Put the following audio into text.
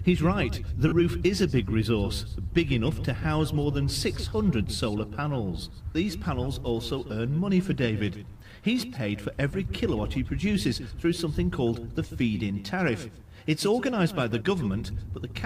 He's right, the roof is a big resource, big enough to house more than 600 solar panels. These panels also earn money for David. He's paid for every kilowatt he produces through something called the feed-in tariff. It's organised by the government, but the